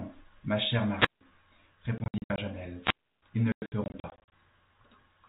ma chère Mary, répondit Paganel, ils ne le feront pas.